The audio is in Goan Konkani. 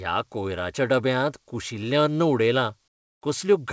ह्या कोयऱ्याच्या डब्यांत कुशिल्लें अन्न उडयलां. कसल्यो